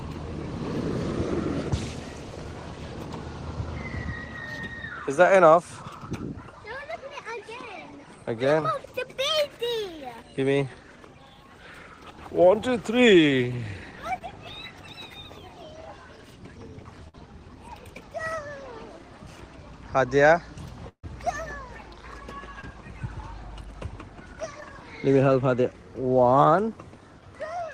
Is that enough? No, look at it again. Again? No, baby. Give me. One, two, three. Hadia. Let me help Hadia. One,